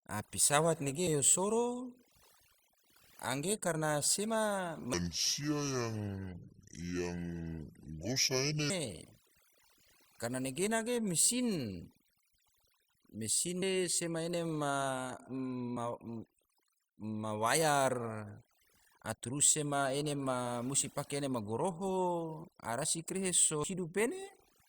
Pesawat nege ene o soro, angge karna sema mansia yang gosa ene, karna negena ge mesin, mesin nege sema ena ma wayar, a trus sema ene pake ene ma goroho, trus so hidup ene,